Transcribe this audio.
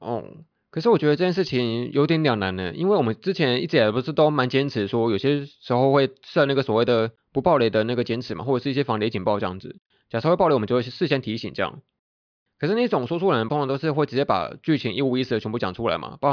哦。可是我觉得这件事情有点两难呢，因为我们之前一直也不是都蛮坚持说，有些时候会设那个所谓的不暴雷的那个坚持嘛，或者是一些防雷警报这样子。假设会暴雷，我们就会事先提醒这样。可是那种说书人，通常都是会直接把剧情一五一十的全部讲出来嘛，包